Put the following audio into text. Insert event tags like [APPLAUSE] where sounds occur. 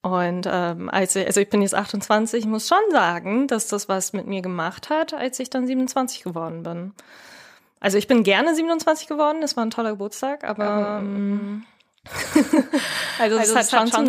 Und ähm, als ich, also ich bin jetzt 28, muss schon sagen, dass das was mit mir gemacht hat, als ich dann 27 geworden bin. Also ich bin gerne 27 geworden, es war ein toller Geburtstag, aber mh, mm, [LAUGHS] also das hat schon zum